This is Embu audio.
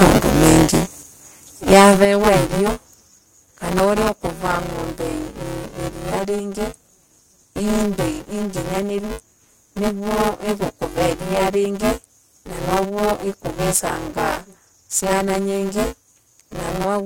maundu mengii yavewa irio kana uria ukuva ngombe ria ringi inginyaniru niguo igukova iria ringi na nwa guo ikugesanga ciana nyingi na nwa